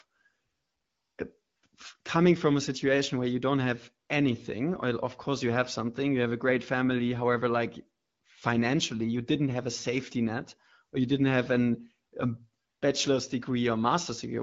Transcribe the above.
Uh, coming from a situation where you don't have anything, or of course you have something, you have a great family, however, like financially you didn't have a safety net or you didn't have an a bachelor's degree or master's degree or